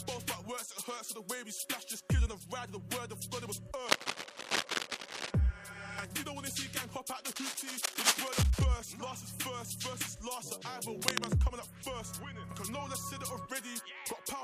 boast about words, it hurts. So the way we splashed, just kidding the ride, the word of God, it was her. Uh. You don't wanna see gang hop out the hoop to you. With this word I'm burst. Last is first, first is last. So either way, man's coming up first. Winning. Canola said it already. Got power